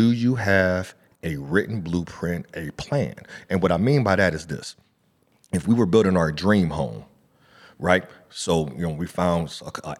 you have a written blueprint, a plan? And what I mean by that is this if we were building our dream home, right? So, you know, we found an